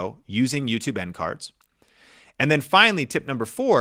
using YouTube end cards. And then finally, tip number four